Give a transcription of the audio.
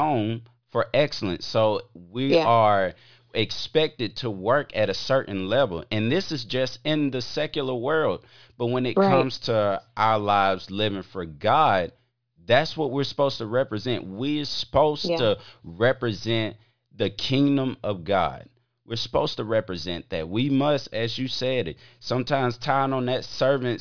known for excellence. So we yeah. are expected to work at a certain level. And this is just in the secular world. But when it right. comes to our lives living for God, that's what we're supposed to represent. We're supposed yeah. to represent the kingdom of God. We're supposed to represent that. We must, as you said it, sometimes tying on that servant's